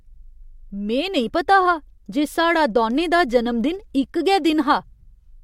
में पता नेईं हा जे साढ़ा दौनें दा जनमदिन इक गै दिन हा!